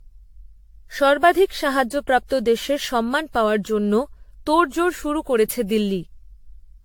সর্বাধিক সাহায্যপ্রাপ্ত দেশের সম্মান পাওয়ার জন্যও তোড়জোড় শুরু করেছে দিল্লি